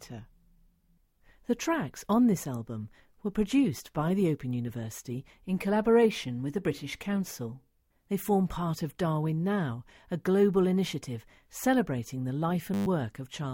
The tracks on this album were produced by the Open University in collaboration with the British Council. They form part of Darwin Now, a global initiative celebrating the life work of Charles